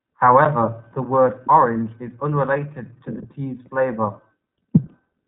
However, the word "orange" is unrelated to the tea's flavor.